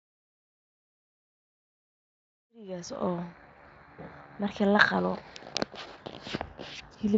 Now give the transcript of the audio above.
eri, erigaas oo marki laqalo hilib